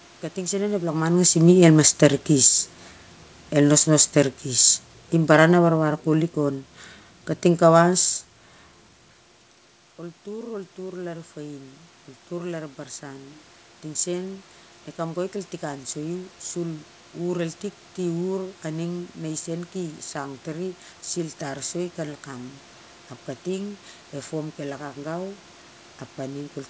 kating sen on lakman a numi el mas tarikis el nosnos tarikis lip baran na warwar kol lik on kating kawas ol tur ol tur lar ep fain ol tur lar ep barsan ting sen rep kai ingoi kel tikan soi u sur ol ur tik ti uhu na wing na i sen ki sang tari si i tar soi kalakam ap kating ep fom kel akak gau ap aning kol